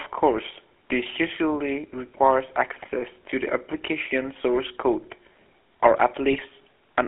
Of course, this usually requires access to the application source code (or at least an